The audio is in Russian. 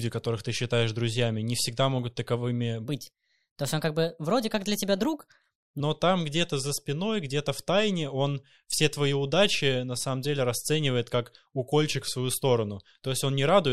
которых ты считаешь друзьями, не всегда могут таковыми быть. То есть он как бы вроде как для тебя друг, но там где-то за спиной, где-то в тайне он все твои удачи на самом деле расценивает как укольчик в свою сторону. То есть он не радуется